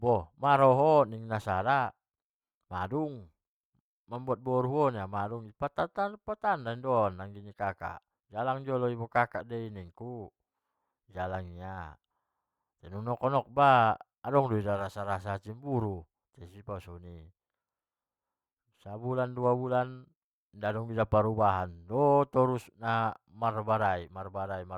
bo maroho ninna sada, madung mambuat boru ho madung papa tanda don anggik ni kakak, jalang bondon kakak doi nikku, jalang ia tai dong honok-honok ba adong do urasa rasa-erasa cemburu, sabulan dua bulan inda dong lala perubahan, dor torus ulala marbadai, marbadai